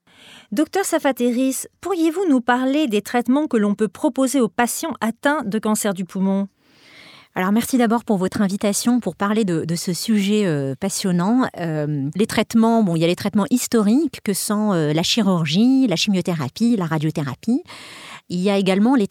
Docteur Safateris, pourriez-vous nous parler des traitements que l'on peut proposer aux patients atteints de cancer du poumon alors merci d'abord pour votre invitation pour parler de, ce sujet euh, passionnant. Euh, les traitements, bon, il y a les traitements historiques que sont euh, la chirurgie, la chimiothérapie, la radiothérapie. Il y a également les